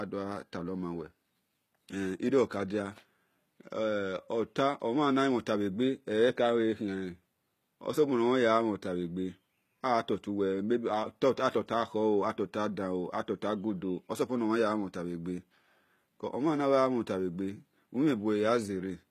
yistore irio-okadia omhan-namhonta bhegbe eka-khion osuppose naya gha mhon-ta-bhe gbe atotakhoho-oh atagood oh cos omhan na mhon-ta-bhe gbe uwi-mhen buwe